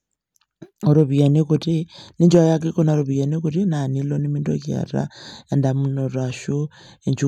o ropiani kuti, ninchooyo kuna ropiani kuti naa nilo nimintoki aata endamunoto ashu